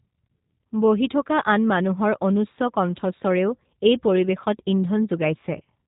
বহি থকা আন মানুহৰ অনুচ্চ কন্ঠস্বৰেও এই পৰিৱেশত ইন্ধন যোগাইছে